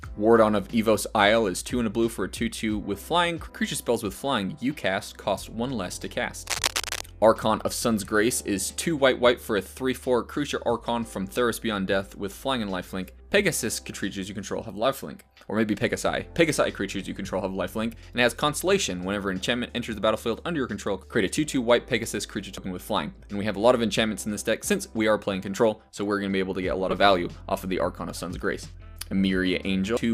Warden of Evos Isle is 2 and a blue for a 2-2 with flying. Creature spells with flying you cast cost 1 less to cast. Archon of Sun's Grace is 2 white white for a 3-4 creature Archon from Theros Beyond Death with flying and lifelink. Pegasus creatures you control have lifelink. Or maybe Pegasi. Pegasi creatures you control have lifelink, and has Constellation. Whenever enchantment enters the battlefield under your control, create a 2-2 white Pegasus creature token with flying. And we have a lot of enchantments in this deck since we are playing control, so we're going to be able to get a lot of value off of the Archon of Sun's Grace. Emeria Angel 2